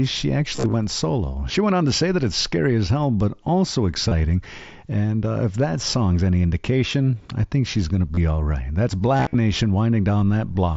she actually went solo. She went on to say that it's scary as hell, but also exciting. And uh, if that song's any indication, I think she's going to be all right. That's Blak Nation winding down that block